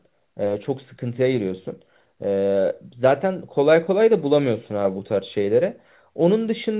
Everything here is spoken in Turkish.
e, çok sıkıntıya giriyorsun. Ee, zaten kolay kolay da bulamıyorsun abi bu tarz şeyleri. Onun